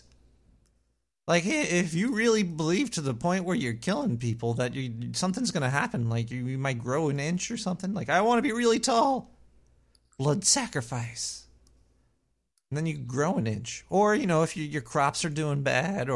Like, if you really believe to the point where you're killing people that you, something's going to happen, like you, you might grow an inch or something. Like, I want to be really tall. Blood sacrifice. And then you grow an inch. Or, you know, if you, your crops are doing bad